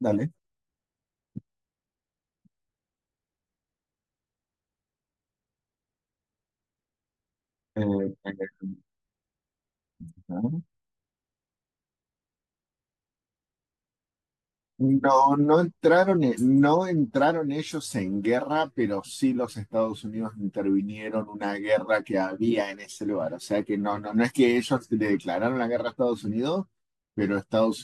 dale. Eh, eh, eh, ¿no? No, no entraron, e- no entraron ellos en guerra, pero sí los Estados Unidos intervinieron una guerra que había en ese lugar. O sea que no, no, no es que ellos le declararon la guerra a Estados Unidos, pero Estados